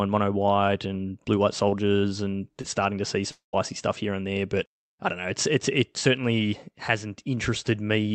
and Mono White and Blue White Soldiers, and they're starting to see some spicy stuff here and there. But I don't know, it's it's it certainly hasn't interested me